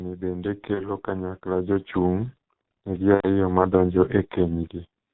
ni bende kelo kanyakla jochung` ne ji ariyo ma donjo e kenygi.